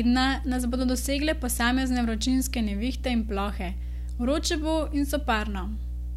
tedna nas bodo dosegle posamezne vročinske nevihte in plohe, vroče bo in soparno.